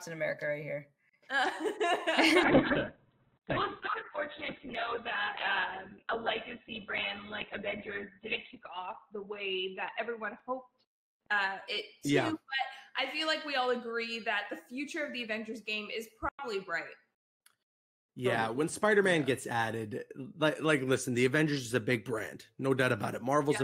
America right here. Uh, well, it's so unfortunate to know that um, a legacy brand like Avengers didn't kick off the way that everyone hoped uh, it to. Yeah. But I feel like we all agree that the future of the Avengers game is probably bright. Oh, yeah, when Spider-Man yeah. gets added, like like listen, the Avengers is a big brand, no doubt about it. Marvel's yeah.